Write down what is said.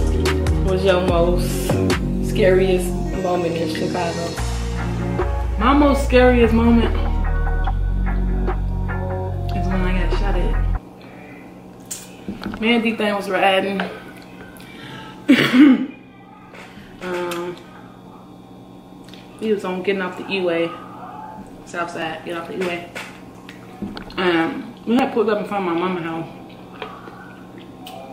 was your most scariest moment in Chicago? My most scariest moment Mandy thing was riding. um, he was on getting off the E-way, south side, get off the E-way. Um, we had pulled up in front of my mama house.